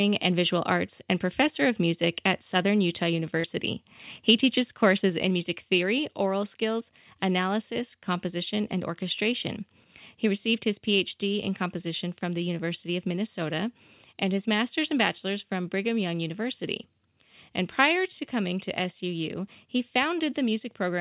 and Visual Arts and Professor of Music at Southern Utah University. He teaches courses in music theory, aural skills, analysis, composition, and orchestration. He received his PhD in composition from the University of Minnesota and his master's and bachelor's from Brigham Young University and prior to coming to SUU, he founded the music program